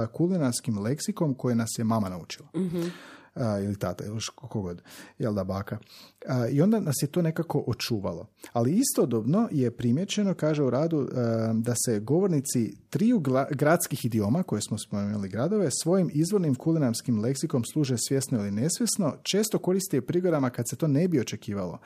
kulinarskim leksikom koje nas je mama naučila. Mhm a, ili tata ili god jel da baka. I onda nas je to nekako očuvalo. Ali istodobno je primjećeno, kaže u radu, e, da se govornici triju gradskih idioma, koje smo spomenuli gradove, svojim izvornim kulinarskim leksikom služe svjesno ili nesvjesno, često koriste je prigodama kad se to ne bi očekivalo